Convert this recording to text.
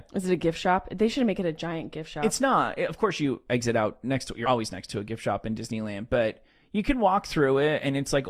Is it a gift shop? They should make it a giant gift shop. It's not. Eh, of course you exit out next to you're always next to a gift shop in Disneyland, but you can walk through it and it's like